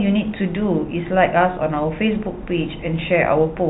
you need to do is like us on our Facebook page and share our